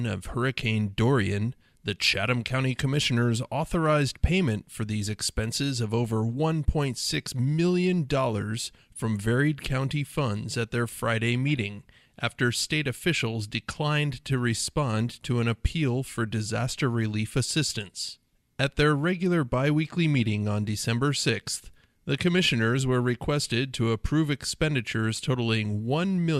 of Hurricane Dorian, the Chatham County Commissioners authorized payment for these expenses of over $1.6 million from varied county funds at their Friday meeting, after state officials declined to respond to an appeal for disaster relief assistance. At their regular biweekly meeting on December 6th, the commissioners were requested to approve expenditures totaling